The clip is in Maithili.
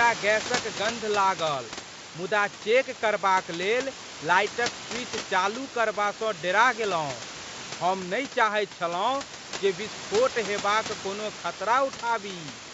गैसक गन्ध लागल मुदा चेक करबाक लेल लाइटक स्विच चालू करबासँ डेरा गेलहुँ। हम नहि चाहैत छलहुँ जे विस्फोट हेबाक कोनो खतरा उठाबी।